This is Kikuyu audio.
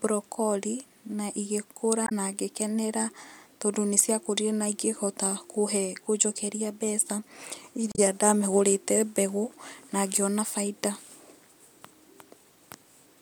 broccoli na igĩkũra na ngĩkenera tondũ nĩ ciakũrire na ikĩhota kunjokeria mbeca ĩria ndagũrite mbegũ na ngĩona baĩda.